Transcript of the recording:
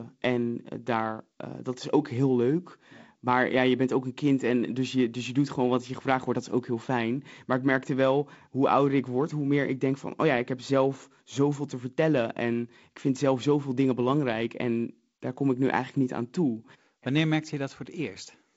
En eh, daar, dat is ook heel leuk. Maar ja, je bent ook een kind en dus je, dus je doet gewoon wat je gevraagd wordt. Dat is ook heel fijn. Maar ik merkte wel, hoe ouder ik word, hoe meer ik denk van... oh ja, ik heb zelf zoveel te vertellen en ik vind zelf zoveel dingen belangrijk. En daar kom ik nu eigenlijk niet aan toe. Wanneer merkte je dat voor het eerst?